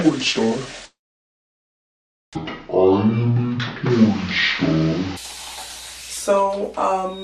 porn star. I am a porn star. So, um, I'm like, wow